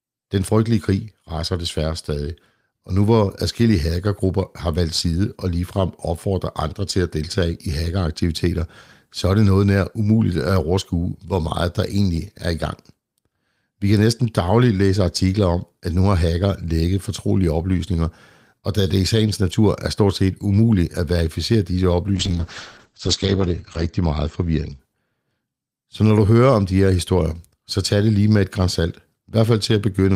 Den frygtelige krig raser desværre stadig, og nu hvor forskellige hackergrupper har valgt side og ligefrem opfordrer andre til at deltage i hackeraktiviteter, så er det noget nær umuligt at overskue, hvor meget der egentlig er i gang. Vi kan næsten dagligt læse artikler om, at nu har hacker lækket fortrolige oplysninger, og da det i sagens natur er stort set umuligt at verificere disse oplysninger, så skaber det rigtig meget forvirring. Så når du hører om de her historier, så tag det lige med et grænsalt, i hvert fald til at begynde